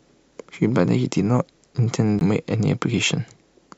he replied that he did not intend make any application